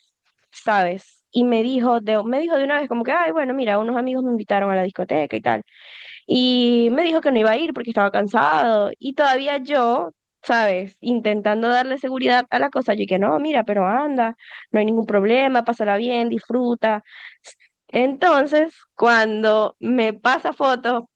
¿sabes? Y me dijo de, me dijo de una vez como que, ay, bueno, mira, unos amigos me invitaron a la discoteca y tal y me dijo que no iba a ir porque estaba cansado y todavía yo, ¿sabes? Intentando darle seguridad a la cosa, yo dije, no, mira, pero anda, no hay ningún problema, pásala bien, disfruta. Entonces, cuando me pasa fotos